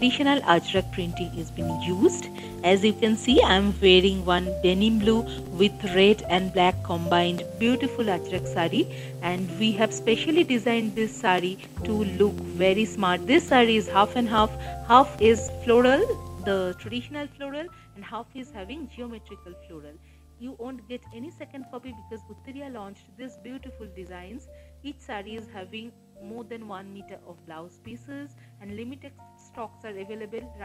traditional Ajrakh printing is being used. As you can see, I am wearing one denim blue with red and black combined beautiful Ajrakh sari and we have specially designed this sari to look very smart. This sari is half and half. Half is floral, the traditional floral and half is having geometrical floral you won't get any second copy because Uttariya launched these beautiful designs. Each sari is having more than 1 meter of blouse pieces and limited stocks are available.